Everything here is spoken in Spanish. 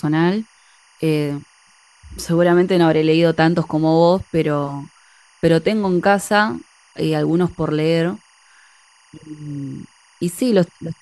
personal. Eh, Seguramente no habré leído tantos como vos, pero, pero tengo en casa eh, algunos por leer. Y, y sí, los, los-